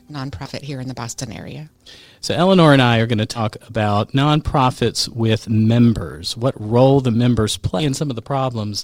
nonprofit here in the Boston area. So, Eleanor and I are going to talk about nonprofits with members, what role the members play, and some of the problems